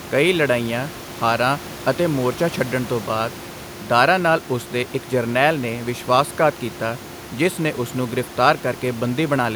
ਕਈ ਲੜਾਈਆਂ, ਹਾਰਾਂ ਅਤੇ ਮੋਰਚਾ ਛੱਡਣ ਤੋਂ ਬਾਅਦ, ਦਾਰਾ ਨਾਲ ਉਸਦੇ ਇੱਕ ਜਰਨੈਲ ਨੇ ਵਿਸ਼ਵਾਸਘਾਤ ਕੀਤਾ, ਜਿਸ ਨੇ ਉਸਨੂੰ ਗ੍ਰਿਫਤਾਰ ਕਰਕੇ ਬੰਦੀ ਬਣਾ